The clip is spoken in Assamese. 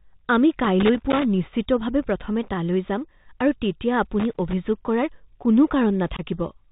আমি কাইলৈ পুৱা নিশ্চিতভাৱে প্ৰথমে তালৈ যাম আৰু তেতিয়া আপুনি অভিযোগ কৰাৰ কোনো কাৰণ নাথাকিব